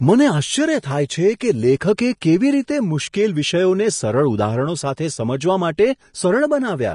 મને આશ્ચર્ય થાય છે કે લેખકે કેવી રીતે મુશ્કેલ વિષયોને સરળ ઉદાહરણો સાથે સમજવા માટે સરળ બનાવ્યા.